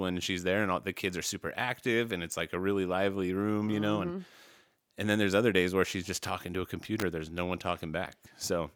when she's there and all the kids are super active and it's like a really lively room you know mm-hmm. and and then there's other days where she's just talking to a computer there's no one talking back so